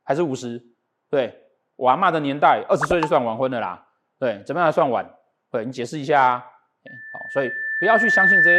还是五十？对，阿娃的年代二十岁就算晚婚的啦，对，怎么样才算晚？对，你解释一下啊，哎，好，所以。不要去相信这些